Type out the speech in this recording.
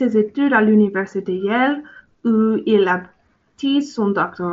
ses études à l'université Yale où il obtient son doctorat.